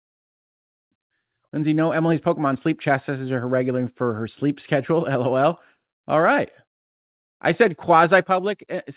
Lindsay, no, Emily's Pokemon sleep chastises her regular for her sleep schedule. LOL. All right. I said quasi public. Eh,